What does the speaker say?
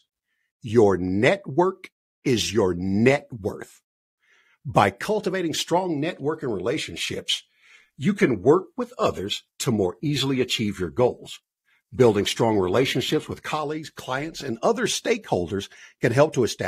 Your Network is Your Net Worth. By cultivating strong networking relationships, you can work with others to more easily achieve your goals. Building strong relationships with colleagues, clients, and other stakeholders can help to